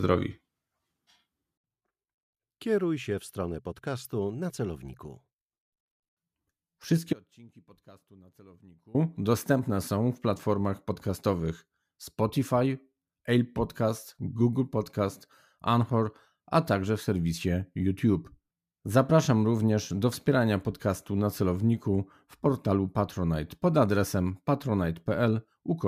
zdrowi kieruj się w stronę podcastu na celowniku. Wszystkie dostępne są w platformach podcastowych Spotify, Apple Podcast, Google Podcast, Anchor, a także w serwisie YouTube. Zapraszam również do wspierania podcastu na celowniku w portalu Patronite pod adresem patronite.pl